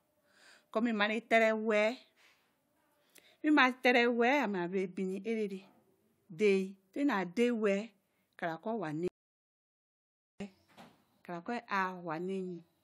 kɔ̄ ma bre tre-wel be mai tre-wel kara kɔ̄ wa wel